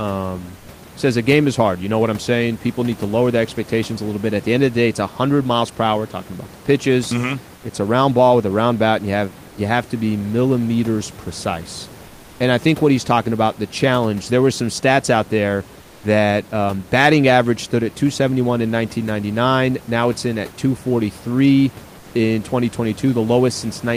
Um, says the game is hard. You know what I'm saying? People need to lower their expectations a little bit. At the end of the day, it's 100 miles per hour. Talking about the pitches, mm-hmm. it's a round ball with a round bat, and you have you have to be millimeters precise. And I think what he's talking about, the challenge, there were some stats out there that um, batting average stood at 271 in 1999. Now it's in at 243 in 2022, the lowest since